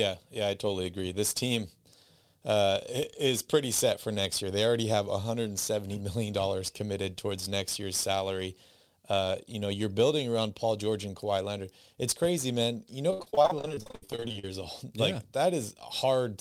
Yeah, yeah, I totally agree. This team uh, is pretty set for next year. They already have 170 million dollars committed towards next year's salary. Uh, you know, you're building around Paul George and Kawhi Leonard. It's crazy, man. You know, Kawhi Leonard's only 30 years old. like yeah. that is hard